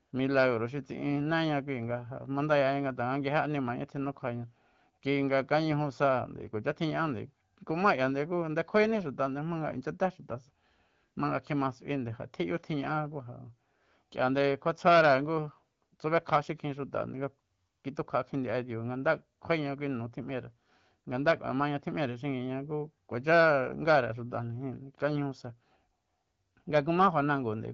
Milagro xi tsi'inéña kui nga ja mandayaña ngata nga nguije animaña tjinukjaña kui nga kañuju sande kuacha tjiña'ande kumák'iande nde kjuaení xutande jmanga inchya té xutasa jma kjima s'uinde ja tji 'yu tji ña'á ku ja k'iande kua tsjuare ngu tsubekja xikjin xutande nga kitukja kjindi'e diu nga nda kjuaéña kui nu tji'mire nga nda k'uemaña tjim'íre xinguiña ku kuacha ngare xutajnijinde kañujusa nga kuma fanangonde